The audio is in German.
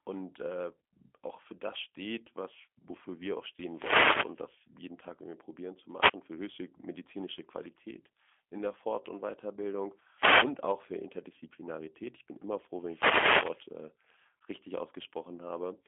und äh, auch für das steht, was, wofür wir auch stehen wollen und das jeden Tag wir probieren zu machen, für höchste medizinische Qualität in der Fort- und Weiterbildung und auch für Interdisziplinarität. Ich bin immer froh, wenn ich dieses Wort äh, richtig ausgesprochen habe.